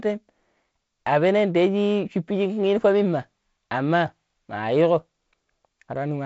abenon yanda yi da shuppiji uniform yi ma amma mayiƙo peneng ma